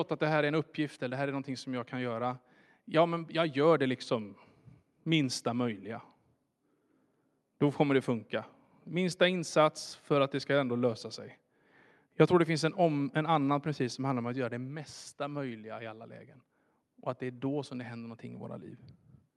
att det här är en uppgift, eller det här är någonting som jag kan göra. Ja, men jag gör det liksom minsta möjliga. Då kommer det funka. Minsta insats för att det ska ändå lösa sig. Jag tror det finns en, om, en annan princip som handlar om att göra det mesta möjliga i alla lägen. Och att det är då som det händer någonting i våra liv.